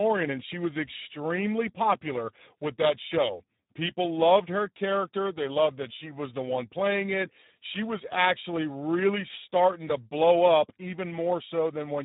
and she was extremely popular with that show. People loved her character. They loved that she was the one playing it. She was actually really starting to blow up, even more so than when